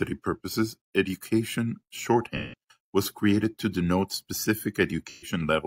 purposes education shorthand was created to denote specific education levels